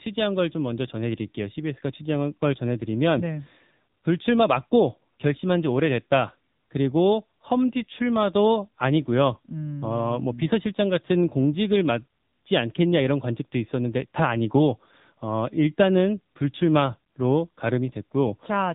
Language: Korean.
취재한 걸 좀 먼저 전해드릴게요. CBS가 취재한 걸 전해드리면 네. 불출마 맞고 결심한 지 오래됐다. 그리고 험지 출마도 아니고요. 음. 어, 뭐 비서실장 같은 공직을 맡지 않겠냐 이런 관측도 있었는데 다 아니고 어, 일단은 불출마 로 가름이 됐고. 자,